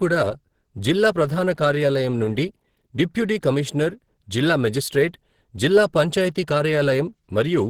కూడా జిల్లా ప్రధాన కార్యాలయం నుండి డిప్యూటీ కమీషనర్, జిల్లా మేజిస్ట్రేట్, జిల్లా పంచాయతీ కార్యాలయం మరియు